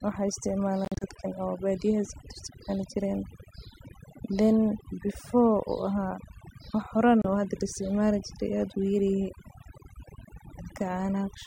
maaha lakin mar fog canaha ayan